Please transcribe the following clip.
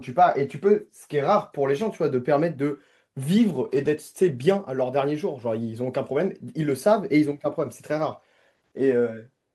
tu pars. Et tu peux, ce qui est rare pour les gens, tu vois, de permettre de vivre et de, d'être, tu sais, bien à leur dernier jour. Genre, ils ont aucun problème, ils le savent et ils ont aucun problème. C'est très rare. Et, euh,